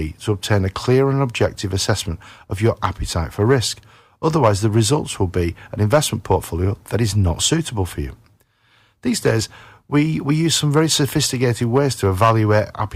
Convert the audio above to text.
be to obtain a clear and objective assessment of your appetite for risk. Otherwise, the results will be an investment portfolio that is not suitable for you. These days, we, we use some very sophisticated ways to evaluate